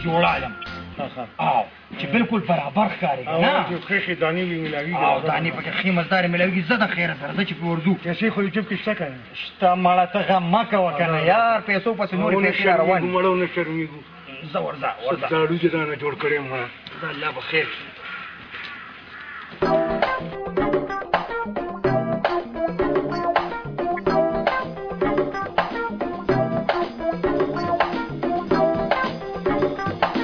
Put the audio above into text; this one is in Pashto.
جوړه علم او چې بالکل برابر ښکاري نه او چې خېخي دانی وی ملاوي او دانی په خې مزدار ملاوي زده خیره سره زده چې په ورزو چې شي خو جيب کې شته کنه شته مړه ته غمه کوه کنه یار پیسو پس نور پیسې روان ګمړو نه شرمېږو زه ورځه ورځه دا لوی ځان جوړ کړم ما زه الله به خیر